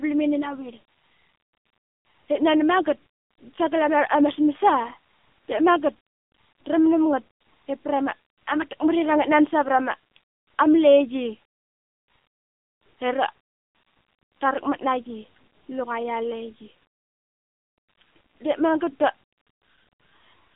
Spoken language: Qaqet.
valamini nauer ip nari mangat da sangal ama smas aa dep mongat olrumnam ngat i proma takmaring ip nani savara ma leqi i rarakmat naqi luqa a leqi i rakmat naqi. Dep mangat da